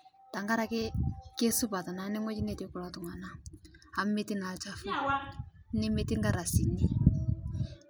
tankarake keisupat naa ene ng'oji ntii kulo tung'ana amu meti naa lchafuu nemetii nkardasini